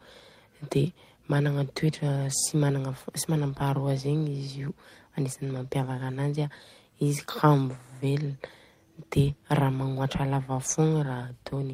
Dia managna toetra tsy manampaharoa zegny izy io. Agnisany mampiavaka ananjy a izy kamo velona dia raha magnoatra lava fogna raha ataony.